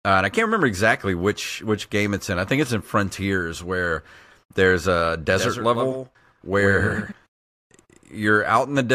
Uh, and I can't remember exactly which which game it's in. I think it's in Frontiers, where there's a desert level where you're out in the